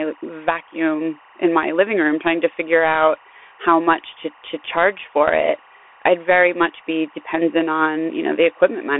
vacuum in my living room trying to figure out how much to, to charge for it, I'd very much be dependent on, you know, the equipment